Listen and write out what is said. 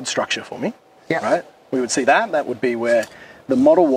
structure for me. Right? We would see that. That would be where the model